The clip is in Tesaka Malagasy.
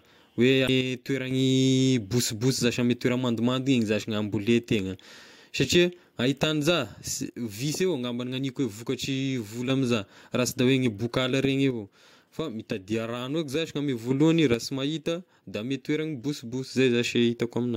hoe ame toerany bosibosy zashy ame toera mandomando igny zashy ny hamboletegna satria ahita anza si- visy eo angamba ny agniko hoe vokatry voly amiza rasy da hoe gne bokala regny avao fa mitadià ragno eky zashy ame voalohany, raha sy mahita da ame toerany bosibosy zay zashy hitako